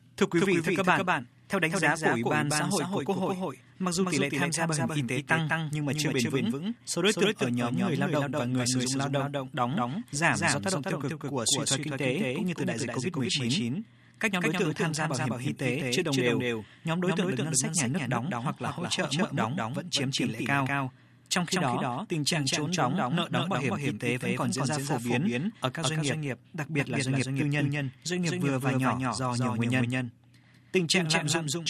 Thưa quý vị, thưa các bạn, theo đánh giá của Ủy ban Xã hội của Quốc hội, mặc dù tỷ lệ tham gia bảo hiểm y tế tăng nhưng mà chưa bền vững, số đối tượng ở nhóm người lao động và người sử dụng lao động đóng giảm do tác động tiêu cực của suy thoái kinh tế cũng như từ đại dịch COVID-19. Các nhóm đối tượng tham gia bảo hiểm y tế chưa đồng đều, nhóm đối tượng được ngân sách nhà nước đóng hoặc là hỗ trợ mức đóng vẫn chiếm tỷ lệ cao. Trong khi đó, tình trạng trốn đóng, nợ đóng bảo hiểm y tế vẫn còn diễn ra phổ biến ở các doanh nghiệp, đặc biệt là doanh nghiệp tư nhân, doanh nghiệp vừa và nhỏ do nhiều nguyên nhân. Tình trạng lạm dụng,